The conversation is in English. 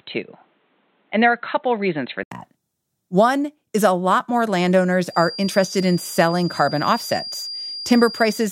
too. And there are a couple reasons for that. One is a lot more landowners are interested in selling carbon offsets. Timber prices